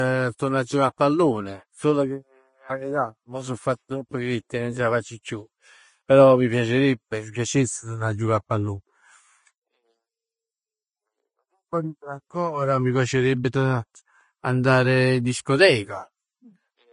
turnà giocà a pallone, solo che t' dico 'a verità, mo so fatto troppo viecchio e nun c' 'a faccio chiù. Però mi piacerebbe, mi piacerebbe turnà a jucà a pallon. Eh nel tempo libero ancora mi piacerebbe andare in discoteca e